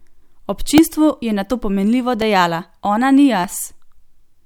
Občinstvu je nato pomenljivo dejala: "Ona ni jaz!